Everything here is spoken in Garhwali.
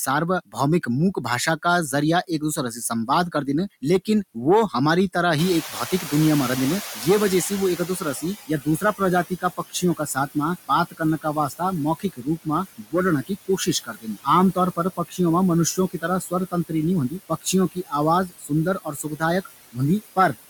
सार्वभौमिक मूक भाषा का जरिया आपस मा संवाद करदिन। लेकिन वू हमारी तरह ही एक भौतिक दुनिया मा रंदिन ये वजह से वू आपस मा संवाद करना का वास्ता मौखिक रूप मा बोलणा की कोशिश करदिन। आमतौर पर पक्षियों मा मनुष्यों की तरह स्वरतंत्री नी होंदी। पक्षियों की आवाज सुंदर और सुखदाई होंदी। पर